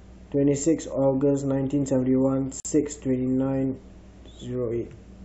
twenty six August nineteen seventy one six twenty nine zero eight